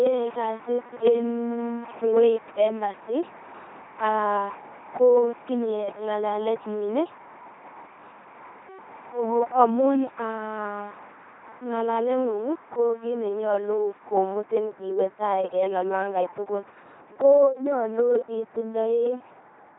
neyoe kasit kou en Kuwait Embassy ko tinye ng'alalenyin amun, ng'alaleng'ung ko kiit ne nyolu komutin iwe tai en olon kai tugul. Ko nyolu itindoi